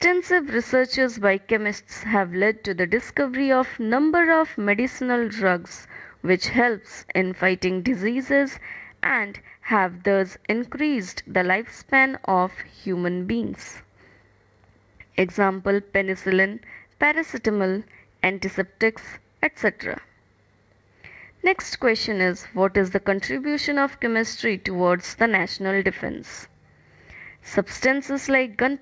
Extensive researches by chemists have led to the discovery of number of medicinal drugs which helps in fighting diseases and have thus increased the lifespan of human beings. Example penicillin, paracetamol, antiseptics, etc. Next question is What is the contribution of chemistry towards the national defense? Substances like